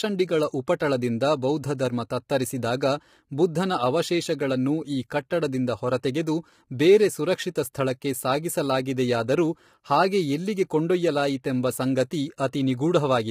ಪಾಷಂಡಿಗಳ ಉಪಟಳದಿಂದ ಬೌದ್ಧಧರ್ಮ ತತ್ತರಿಸಿದಾಗ ಬುದ್ಧನ ಅವಶೇಷಗಳನ್ನು ಈ ಕಟ್ಟಡದಿಂದ ಹೊರ ತೆಗೆದು ಬೇರೆ ಸುರಕ್ಷಿತ ಸ್ಥಳಕ್ಕೆ ಸಾಗಿಸಲಾಗಿದೆಯಾದರೂ ಹಾಗೆ ಎಲ್ಲಿಗೆ ಕೊಂಡೊಯ್ಯಲಾಯಿತೆಂಬ ಸಂಗತಿ ಅತಿ ನಿಗೂಢವಾಗಿದೆ.